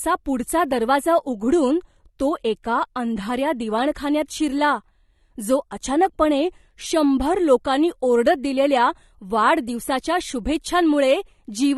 पुढचा दरवाजा उघडून तो एका अंधाऱ्या दिवाणखान्यात शिरला, जो अचानकपणे शंभर लोकांनी ओरडत दिलेल्या वाढदिवसाच्या शुभेच्छांमुळे